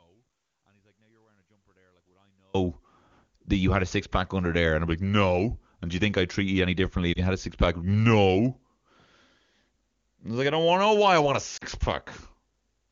"No." know that you had a six pack under there?" And I'm like, "No." And do you think I treat you any differently if you had a six pack? No. I was like, I don't want to know why I want a six pack.